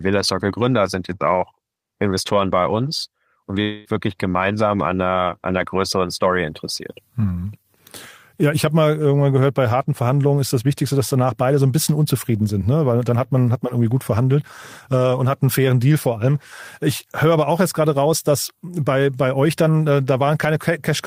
Villa Circle Gründer sind jetzt auch Investoren bei uns. Und wir wirklich gemeinsam an einer, an einer größeren Story interessiert. Mhm. Ja, ich habe mal irgendwann gehört, bei harten Verhandlungen ist das Wichtigste, dass danach beide so ein bisschen unzufrieden sind, ne? weil dann hat man, hat man irgendwie gut verhandelt äh, und hat einen fairen Deal vor allem. Ich höre aber auch jetzt gerade raus, dass bei, bei euch dann, äh, da waren keine